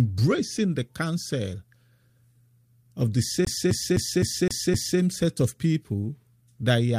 embracing the counsel of the same set of people that are